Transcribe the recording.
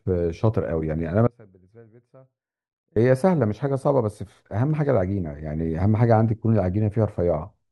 شاطر قوي يعني انا هي سهله مش حاجه صعبه بس في- اهم حاجه العجينه يعني اهم حاجه عندي تكون العجينه فيها رفيعه